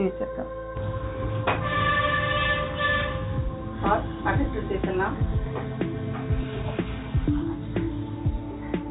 வச்சுருக்கேன் பால் அகற்று சேர்க்கலாம்